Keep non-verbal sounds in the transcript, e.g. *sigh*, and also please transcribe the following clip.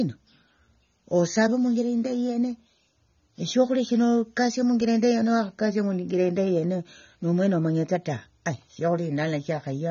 shino osave munjira endayi yene shokhulia shino okasie munjira yene nuwakhakasis munjira indayi yene nomwene omanyatsa tawe *hesitation* shokhulia shino lano shakhaya